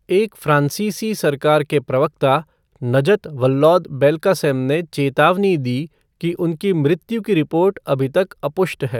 एक फ्रांसीसी सरकार के प्रवक्ता, नजत वल्लौद बेल्कासेम ने चेतावनी दी कि उनकी मृत्यु की रिपोर्ट अभी तक अपुष्ट